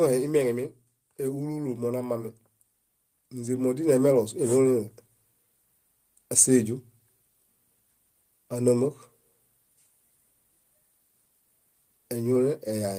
iɭũhe imieŋemeŋ úluulu monamami inze moźilemeloos lãɭã, áseju, ánamo, eɭũe eyaya.